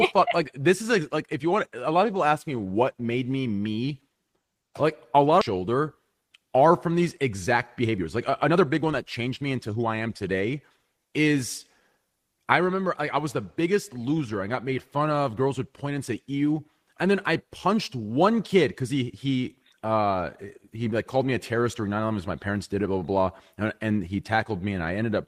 fun. like this is a, like if you want, a lot of people ask me what made me me. Like a lot shoulder are from these exact behaviors. Like a, another big one that changed me into who I am today is I remember I, I was the biggest loser. I got made fun of. Girls would point and say "ew," and then I punched one kid because he he uh, he like called me a terrorist during 9/11 because my parents did it, blah blah blah, and, and, he tackled me, and I ended up